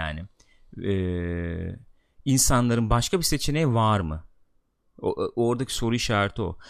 yani insanların başka bir seçeneği var mı? O, oradaki soru işareti o.